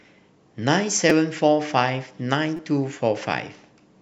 nine seven four five nine two four five